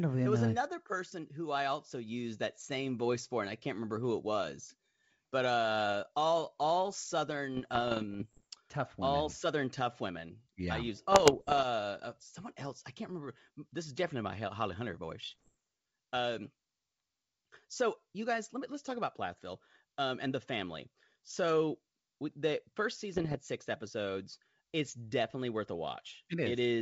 of. there was another person who I also used that same voice for, and I can't remember who it was. But uh, all all southern um, tough women. all southern tough women. Yeah, I use. Oh, uh, uh, someone else. I can't remember. This is definitely my Holly Hunter voice. Um, so you guys, let me let's talk about Plathville um, and the family. So the first season had six episodes. It's definitely worth a watch. It is. It